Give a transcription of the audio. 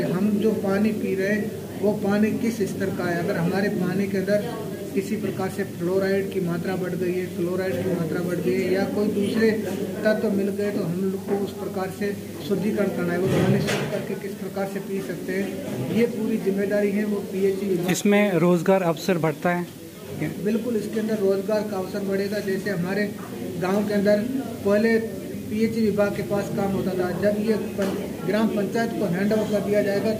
हम जो पानी पी रहे हैं वो पानी किस स्तर का है अगर हमारे पानी के अंदर किसी प्रकार से फ्लोराइड की मात्रा बढ़ गई है क्लोराइड की मात्रा बढ़ गई है या कोई दूसरे तत्व तो मिल गए तो हम लोग को उस प्रकार से शुद्धिकरण करना है वो पानी शुद्ध करके किस प्रकार से पी सकते हैं ये पूरी जिम्मेदारी है वो पीएचई इसमें रोजगार अवसर बढ़ता है बिल्कुल इसके अंदर रोजगार का अवसर बढ़ेगा जैसे हमारे गाँव के अंदर पहले पी विभाग के पास काम होता था जब ये ग्राम पंचायत को हैंड ओवर कर दिया जाएगा